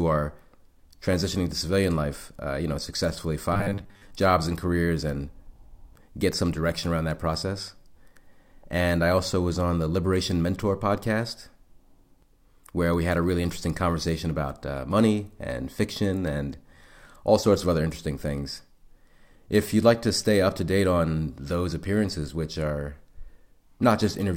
are transitioning to civilian life, uh, you know, successfully find jobs and careers and get some direction around that process. And I also was on the Liberation Mentor podcast, where we had a really interesting conversation about uh, money and fiction and all sorts of other interesting things. If you'd like to stay up to date on those appearances, which are not just